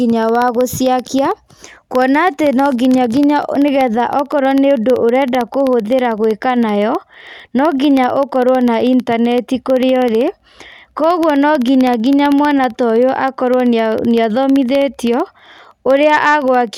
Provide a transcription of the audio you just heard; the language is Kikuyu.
nginya wa gũciakia kuona ati no nginya nginya okorwo nĩ ũndũ ũrenda kũhũthĩra gwĩka nayo, no nginya ũkorwo na itaneti kũrĩa ũrĩ, kũoguo no nginya nginya mwana ta ũyũ akorwo nĩ athomithĩtio ũrĩa agwakia